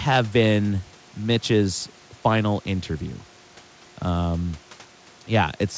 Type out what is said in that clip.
have been Mitch's final interview. Um, yeah, it's